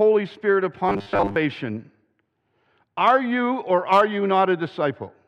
Holy Spirit upon salvation, are you or are you not a disciple?